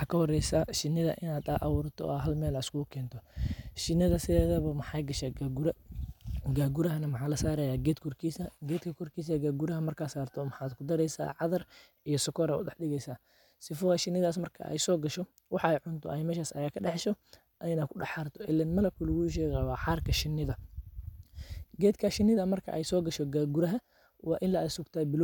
kahoreysaa shinidaa in aa aburto oo hal meel iskugu kento, shinidaa sidethawo mexee gashaa gaggura, gaggurahaana waxaa la saraya geedka korkisaa, geedka korkisa marka sarto gagguraha maxaa ku dareysaa cadaar iyo sokor aya u dax digeysaa, sifa oo shinidas marki ee so gasho wax ee cunto ayey meshas ee kadax hesho, ee na ku dax xarto, ilen malabka lagu shegayo waa xarka shinida, geedka marke shiniida so gasho gagguraha, ila aad sugtaa